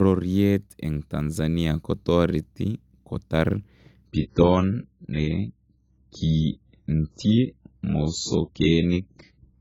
Bororyeet en Tanzania kotoretii kotaar bitoon neki ntiiy mosokeenik